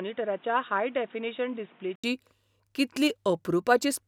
मॉनिटराच्या high definition डिस्प्लेची कितली अप्रुपाची